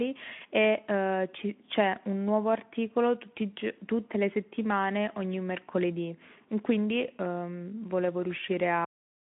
e eh, ci, c'è un nuovo articolo tutti, tutte le settimane ogni mercoledì quindi ehm, volevo riuscire a